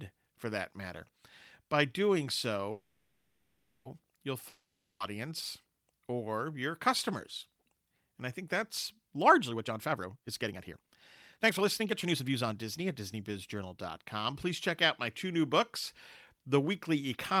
for that matter. By doing so, you'll find audience or your customers. And I think that's largely what Jon Favreau is getting at here. Thanks for listening. Get your news and views on Disney at DisneyBizJournal.com. Please check out my two new books The Weekly